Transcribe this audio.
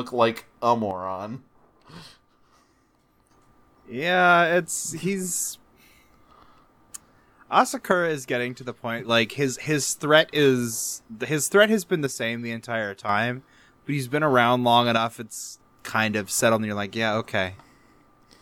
look like a moron. Yeah, it's he's Asakura is getting to the point like his his threat is his threat has been the same the entire time, but he's been around long enough. It's kind of settled, and you're like, yeah, okay.